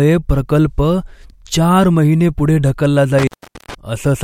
प्रकल्प चार महिने पुढे ढकलला असं